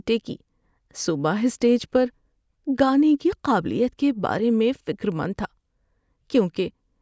بیٹے کی صبح اسٹیج پر گانے کی قابلیت کے بارے میں فکرمند تھا کیونکہ